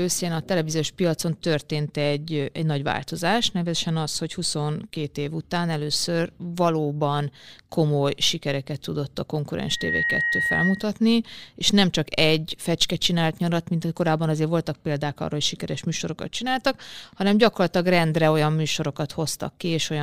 őszén a televíziós piacon történt egy, egy nagy változás, nevesen az, hogy 22 év után először valóban komoly sikereket tudott a konkurens TV2 felmutatni, és nem csak egy fecske csinált nyarat, mint korábban azért voltak példák arra, hogy sikeres műsorokat csináltak, hanem gyakorlatilag rendre olyan műsorokat hoztak ki, és olyan